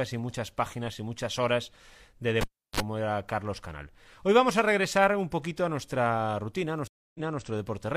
y muchas páginas y muchas horas de como era Carlos Canal. Hoy vamos a regresar un poquito a nuestra rutina, a nuestro deporte